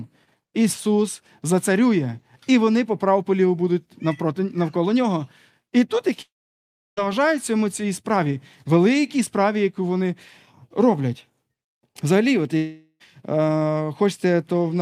Ісус зацарює, і вони по праву поліву будуть навпроти, навколо нього. І тут якісь заважають цьому цій справі, великій справі, яку вони роблять. Взагалі, от е, хочете, то